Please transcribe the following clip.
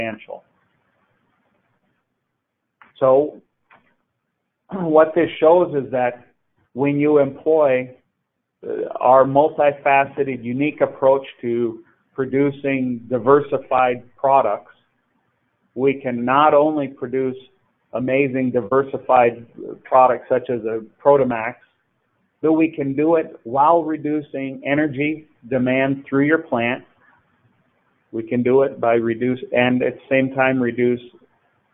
substantial. So what this shows is that when you employ uh, our multifaceted, unique approach to producing diversified products, we can not only produce amazing diversified products such as a Protomax, but we can do it while reducing energy demand through your plant. We can do it by reduce and at the same time reduce